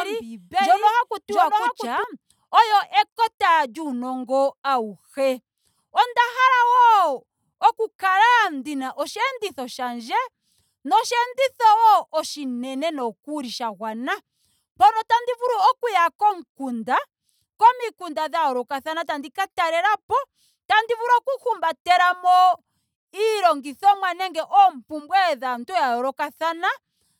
ombiimbeli ndyono haku tiwa kutya oyo ekota lyuunongo auhe. Onda hala wondi kale ndina osheenditho shandje. nosheenditho wo oshinene nokuli sha gwana. Mpono tandi vulu okuya komukunda. komikunda dha yoolokathana tandi ka talelapo. tandi vulu oku humbatelamo iilongithomwa nenge oompumbwe dhaantu yaa yoolokathana.